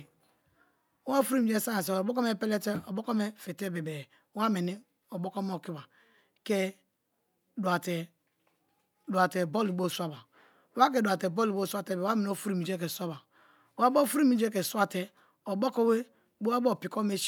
wa ofriminji me samawere so oboko me pelete oboko me fite bebe-e wa meni oboko me okiba duwa-te bolibio bo swaba. Wa ke dwa-te bolibo swa te be ova meni bo ofriminji me ke swaba, wa bo ofriminji me ke swa te oboko be wa bo opiko me